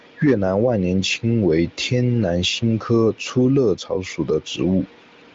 越南万年青为天南星科粗肋草属的植物。